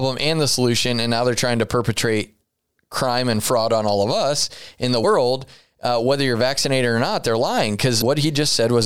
and the solution, and now they're trying to perpetrate crime and fraud on all of us in the world. Uh, whether you're vaccinated or not, they're lying because what he just said was